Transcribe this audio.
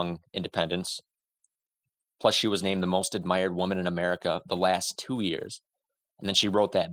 among independents. Plus, she was named the most admired woman in America the last two years. And then she wrote that